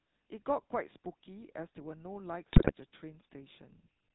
it got quite spooky as there were no lights at the train station